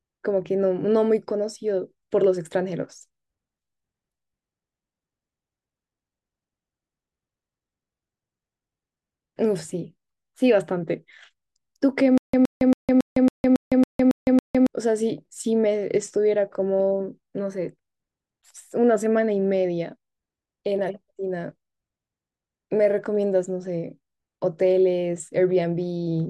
Como que no, no muy conocido por los extranjeros. Uf, sí, sí, bastante. ¿Tú qué me o sea, si, si me estuviera como, no sé, una semana y media en Argentina. ¿Me recomiendas, no sé, hoteles, Airbnb,